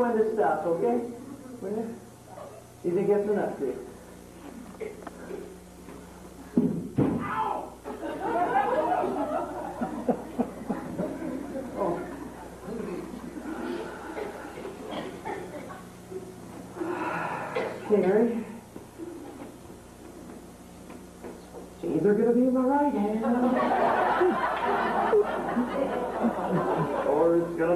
when to stop, okay? When you think that's enough, Dick. Hey, Mary. She's either going to be my right hand. or it's going